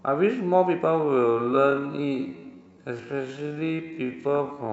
I wish more people will learn it especially people from